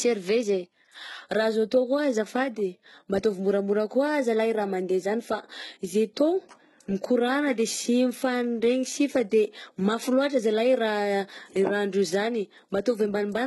Serveuse e! _x000D_ Raha azo atao koa azafady, mba ataovy moramora koa a zalahy raha mande zany, zay tôgno mikoragna de sy mifandregny si fa de mafy loatra zalah e raha i rahandreo zany mba ataovy ambanimbany